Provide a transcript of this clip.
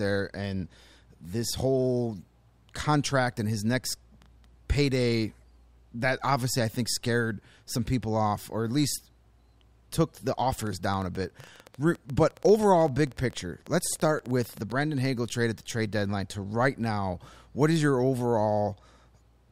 there, and this whole contract and his next payday that obviously I think scared some people off, or at least took the offers down a bit. But overall, big picture, let's start with the Brandon Hagel trade at the trade deadline to right now. What is your overall